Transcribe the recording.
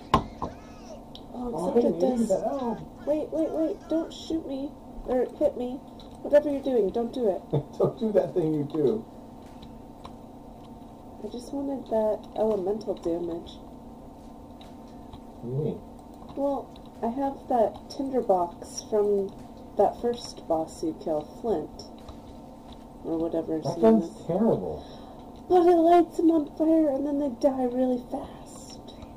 Oh, oh, except oh, it does... Wait, wait, wait, don't shoot me, or hit me. Whatever you're doing, don't do it. don't do that thing you do. I just wanted that elemental damage. What do you mean? Well, I have that tinderbox from that first boss you kill, Flynt. Or whatever his name is. terrible. But it lights them on fire and then they die really fast.